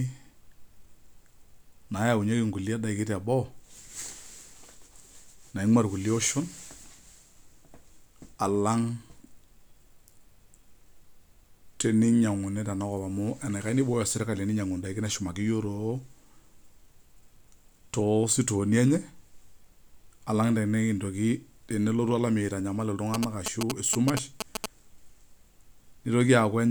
kumok naingua rkulie oshon alang teninyanguni tenakop amu enikasha eninyangu serkali neshumaki yiok tositooni enye alang tenelotu olameyu aitanyamal ltunganak ashu esumash nitoki aaku